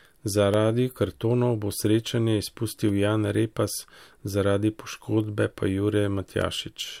Zaradi kartonov bo srečanje izpustil Jan Repas, zaradi poškodbe pa Jure Matjašič.